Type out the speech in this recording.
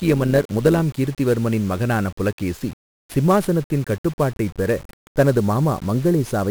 மன்னர் முதலாம் கீர்த்திவர்மனின் மகனான புலகேசி, சிம்மாசனத்தின் கட்டுப்பாட்டை பெற தனது மாமா மங்களேசாவை